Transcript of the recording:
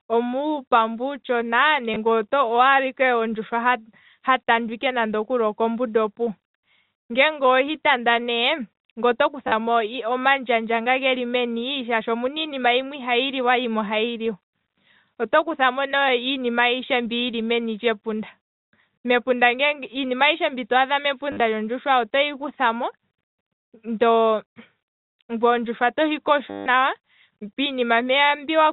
Omuupambu uutshona. nenge owaala ike ondjushwa ha tandwa nande oko mbunda opuwo, ngeenge owehi tanda ne ngweye oto kuthamo omandjandja meni, shaashi inima yimwe ohayi liwa yimwe ihayi liwa, oto kuthamo nee iinima ayishe mbi yili meni lepunda, iinima ayishe mbi twaadha mepunda lyondjushwa otoyi kuthamo ndee ondjushwa tohi kosho nawa, piinima mbiya